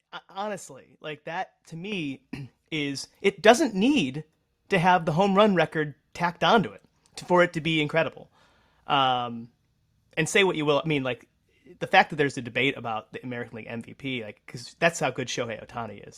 uh, honestly, like that to me is it doesn't need to have the home run record tacked onto it to, for it to be incredible. Um, and say what you will, I mean, like the fact that there's a debate about the American League MVP, like because that's how good Shohei Otani is.